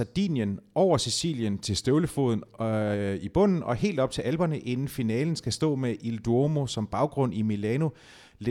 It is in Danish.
Sardinien over Sicilien til støvlefoden øh, i bunden og helt op til alberne, inden finalen skal stå med Il Duomo som baggrund i Milano, lidt